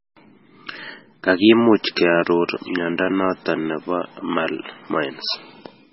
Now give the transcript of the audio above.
Kagimuch kearor mnyondo noton nebo malmoense